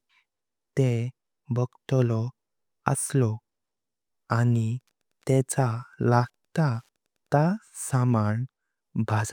तें बगतालो आसलो आनी तेंचा लागत ता सामान